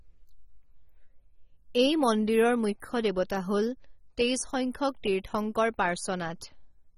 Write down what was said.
এই মন্দিৰৰ মূখ্য দেৱতা হ'ল তেইছ সংখ্যক তীৰ্থঙ্কৰ পাৰ্শ্বনাথ।